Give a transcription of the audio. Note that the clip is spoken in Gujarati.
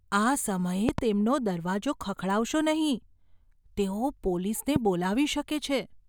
આ સમયે તેમનો દરવાજો ખખડાવશો નહીં. તેઓ પોલીસને બોલાવી શકે છે.